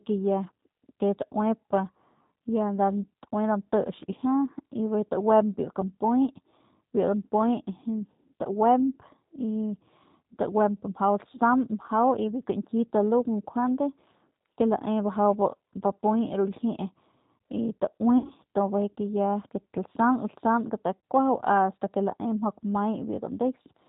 bijiy ya tauip ya taui nda nte xiljia y bijiy taguemp biu kampuy y biu npuy taguemp y mjau lasan mjau y biu kañki lalung njuande ke lae mjau bapuy ru ljie y taui y lasan lasan kute kuaju ast que lae kamay biu gandeus